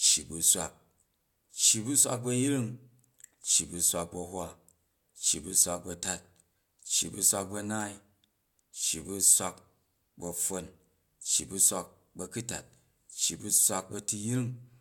cci bu̱ swak, cci bu̱ swak bu̱ a̱yring cci bu̱ nswak bu̱ a̱hwa cci bu̱ swak bu̱ a̱tat, cci bu̱ swak a̱naai, cci bu̱ swak bu̱ a̱pffon, cci bu̱ swak bu̱ swak bu̱ a̱kutat, cci bu̱ swak bu̱ a̱tuyring,